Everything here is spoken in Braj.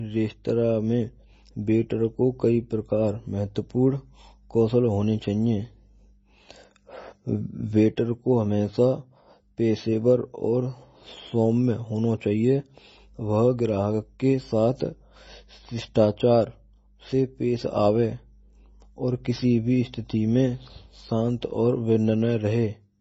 restro mein vetar ko kaee prakaar mahattavapoorn kaushal hona chaahie. vetar ko hamesha paesevar aur saumy hona chaahie. Vah graahak ke saath shesthaachaar se pesh ave. Aur kisee bhee sthiti mein shaant aur vynan rahe.